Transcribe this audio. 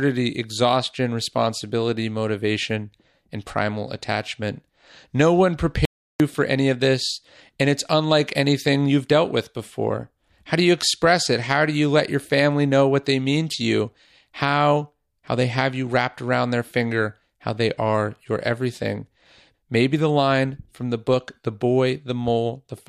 exhaustion, responsibility, motivation, and primal attachment. No one prepared you for any of this, and it's unlike anything you've dealt with before. How do you express it? How do you let your family know what they mean to you? How how they have you wrapped around their finger, how they are your everything. Maybe the line from the book The Boy, the Mole, the